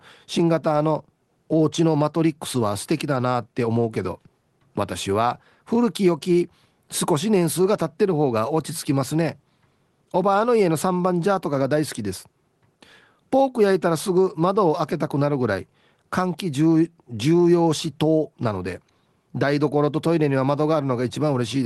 新型のお家のマトリックスは素敵だなって思うけど私は古き良き少し年数が経ってる方が落ち着きますねおばあの家の三番ジャーとかが大好きですポーク焼いたらすぐ窓を開けたくなるぐらい換気重要視等なので台所とトイレには窓があるのが一番嬉しい